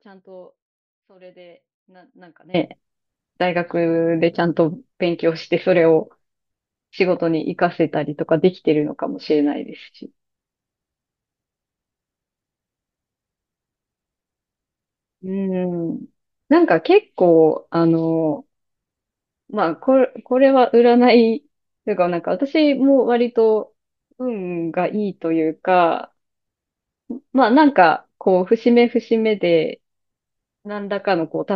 ちね、大学でちゃんと勉強して、それを仕事に活かせたりとかできてるのかもしれないですし。うん。なんか結構、あの、まあ、これ、これは占い、というか、なんか私も割と運がいいというか、まあなんか、こう、節目節目で、何らかのこう、